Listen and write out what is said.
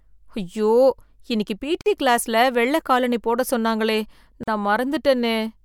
ஐயோ இன்னைக்கு P T கிளாஸ்ல வெள்ள காலனி போட சொன்னாங்களே நான் மறந்துட்டேனே